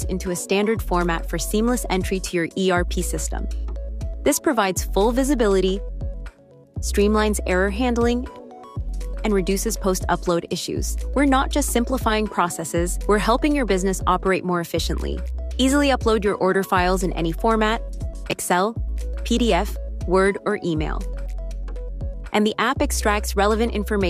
into a standard format for seamless entry to your ERP system. This provides full visibility, streamlines error handling, and reduces post-upload issues. We're not just simplifying processes, we're helping your business operate more efficiently. Easily upload your order files in any format, Excel, PDF, Word, or email. And the app extracts relevant information